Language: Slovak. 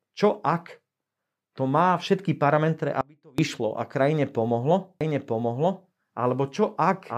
čo ak to má všetky parametre, aby vyšlo a krajine pomohlo? Alebo čo ak